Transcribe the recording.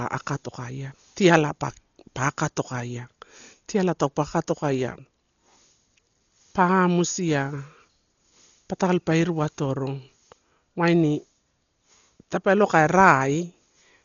akatokaia, tiala pa akatokaia. tiala taupe akatokaia pa musia, patalo pa iru atoro waini tape lo ka rai,